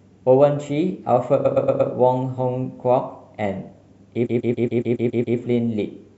Owyang Chi Alfred Wong Hong Kwok and Evelyn Lip